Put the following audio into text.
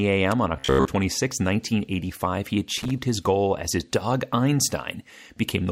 a.m. on October 26, 1985, he achieved his goal as his dog Einstein became the